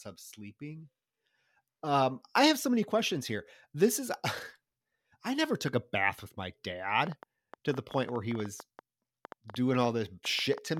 sleeping. Um, I have so many questions here. This is, I never took a bath with my dad to the point where he was doing all this shit to